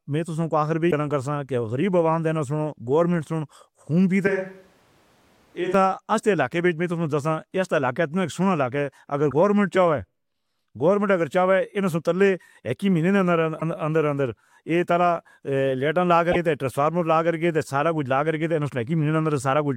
میں تو آخر وی گنتی دے غریب عوام سنو۔ گورمنٹ سنو خون پیندے نی۔ ایتھے استی علاقے وچ تو دس۔ ایس علاقے کوں سنا۔ علاقے اگر گورنمنٹ چاۓ۔ گورنمنٹ اگر انٹرنل لپی دے اندر اندر ایٹالا لائٹاں لگا کے ٹرانسفارمر لگا کے سارا کجھ لگا کے سارا کجھ